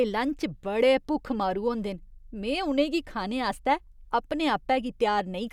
lunch बड़े भुक्ख मारू होंदे न, में उ'नें गी खाने आस्तै अपने आपै गी त्यार नेईं